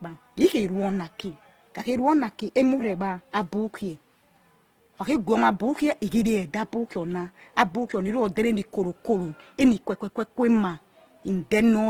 he khei ru ayu khwi aki he meh khe khe raw abi kherekhiene ror ikhei ruo ona jukpekpa hie khe ru ona you kpaki ikha kha khe guome abukhi abukhi ona abu khi ona he ru ruror denni eni koro koro eni queque queque enma he denor